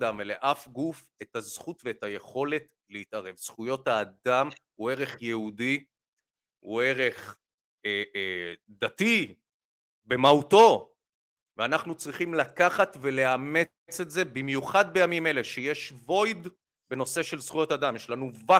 אדם ולאף גוף את הזכות ואת היכולת להתערב. זכויות האדם הוא ערך יהודי, הוא ערך אה, אה, דתי במהותו, ואנחנו צריכים לקחת ולאמץ את זה, במיוחד בימים אלה, שיש וויד בנושא של זכויות אדם, יש לנו